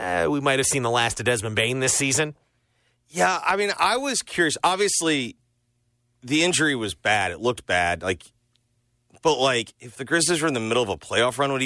eh, we might have seen the last of Desmond Bane this season. Yeah, I mean, I was curious. Obviously, the injury was bad. It looked bad. Like, but like, if the Grizzlies were in the middle of a playoff run, would he